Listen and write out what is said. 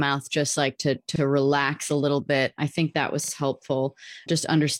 mouth just like to to relax a little bit i think that was helpful just